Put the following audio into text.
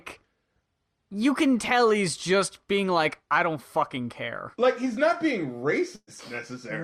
you can tell he's just being like i don't fucking care like he's not being racist necessarily